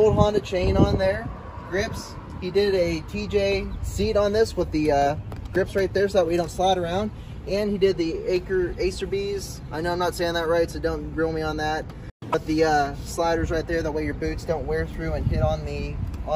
gold Honda chain on there, grips. He did a TJ seat on this with the uh, grips right there so that we don't slide around and he did the Acre Acer Bees. I know I'm not saying that right, so don't grill me on that. But the uh, sliders right there, that way your boots don't wear through and hit on the